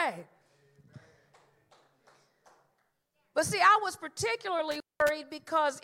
right. But see, I was particularly worried because,